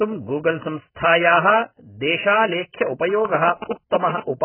गूगल्‌संस्थायाः देशालेख्यउपयोगः उत्तमः